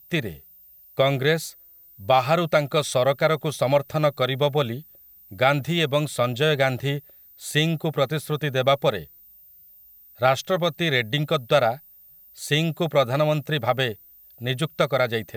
ଭିତ୍ତିରେ, କଂଗ୍ରେସ, ବାହାରୁ ତାଙ୍କ ସରକାରକୁ ସମର୍ଥନ କରିବ ବୋଲି ଗାନ୍ଧୀ ଏବଂ ସଞ୍ଜୟ ଗାନ୍ଧୀ ସିଂଙ୍କୁ ପ୍ରତିଶ୍ରୁତି ଦେବା ପରେ, ରାଷ୍ଟ୍ରପତି ରେଡ୍ଡିଙ୍କ ଦ୍ୱାରା, ସିଂଙ୍କୁ ପ୍ରଧାନମନ୍ତ୍ରୀ ଭାବେ ନିଯୁକ୍ତ କରାଯାଇଥିଲା